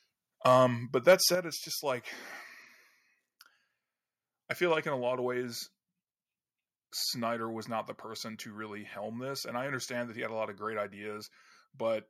Um, but that said, it's just like I feel like in a lot of ways Snyder was not the person to really helm this. And I understand that he had a lot of great ideas, but